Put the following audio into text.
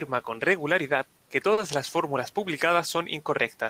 afirma con regularidad que todas las fórmulas publicadas son incorrectas.